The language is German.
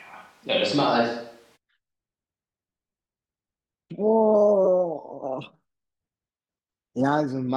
ja. Ja, das mache ich. Boah. Ja, so ein